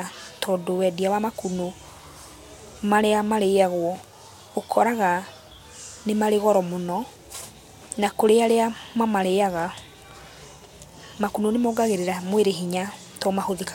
tondũ wendĩa wa makunũ marĩa marĩagũo, ũkoraga nĩmarĩ goro mũno, na kũrĩ arĩa mamarĩaga makunũ nĩmongagĩrĩra hinya, tondũ mahũthĩkaga